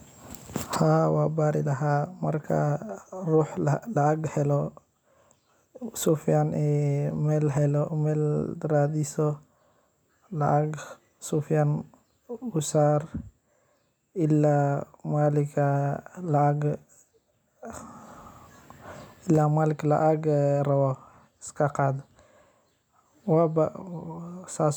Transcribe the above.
Haa waa bari laha marka rux lacag helo su fican mel helo ,mel radiso lacag si fican u sar ila malinka lacag rabo iska qado sas